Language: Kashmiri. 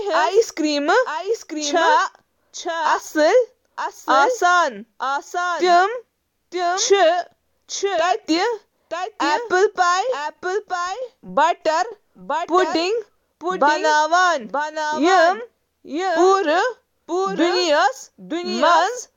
کولکینن